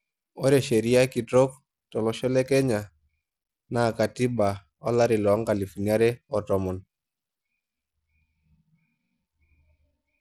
Ore sheria kitok tolosho le Kenya, naa katiba olari loonkalusuni are o tomon.